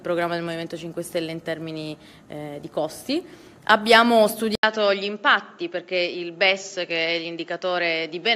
programma del Movimento 5 Stelle in termini eh, di costi, Abbiamo studiato gli impatti perché il BES, che è l'indicatore di